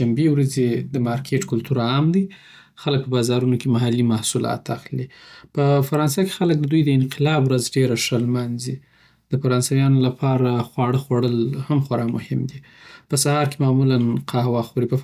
شنبی ورځی دمارکیټ کلتور عام دی، خلک په بازارو کې محلي محصولات اخلي. په فرانسه کې خلک د دوی دانقلاب ورځ ډیره ښه لمانځي د فرانسویانو لپاره خواړه خوړل هم خورا مهم دی په سهار کې معمولا قهوه خوري. په